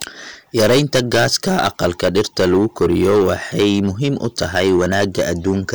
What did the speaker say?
Yaraynta gaaska aqalka dhirta lagu koriyo waxay muhiim u tahay wanaagga aduunka.